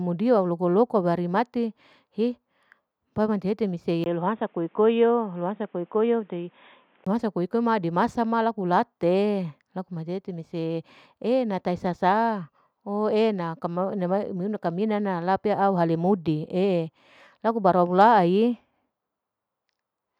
dio loko-loko baru ri mati hi pa mate hete mese sehe lohansa pikoy'o, lohansa koi-koi lo, lohansa koi-koi dimasa ma laku wate, laku mase hete mese e'ena tahi sasa, oo e'ena kame emunai lakaminana pea au halamudi laku baru awlawa'i.